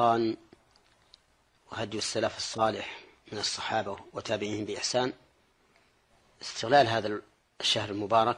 رمضان وهدي السلف الصالح من الصحابة وتابعيهم بإحسان استغلال هذا الشهر المبارك